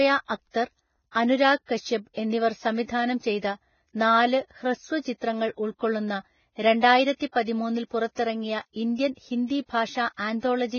അക്തർ, അനുരാഗ് കശ്യപ് എന്നിവർ സംവിധാനം ചെയ്ത നാല് ഹ്രസ്വ ചിത്രങ്ങൾ ഉൾക്കൊള്ളുന്ന രണ്ടായിരത്തിപതിമൂന്നില്‍ പുറത്തിറങ്ങിയ ഇന്ത്യൻ ഹിന്ദി ഭാഷാ ആന്തോളജി